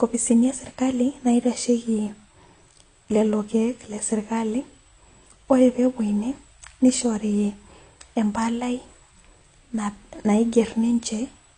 nkopisi esirkali naitasheki lelo keek ,ore pee epuo ine nishori empalai naigero ninche